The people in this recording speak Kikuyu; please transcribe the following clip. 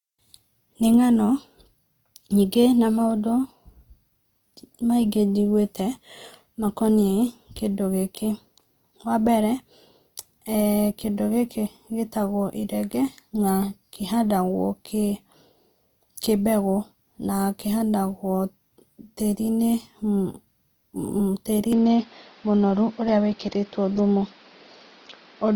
Nĩ ng'ano nyingĩ na maũndũ maingĩ njiguĩte makoniĩ kĩndũ gĩkĩ. Wambere, eeh kĩndũ gĩkĩ gĩtagwo irenge na kĩhandagwo kĩ mbegũ, na kĩhandagwo tĩĩri-inĩ, tĩĩri-inĩ mũnoru ũrĩa wĩkĩrĩtwo thumu. Ũndũ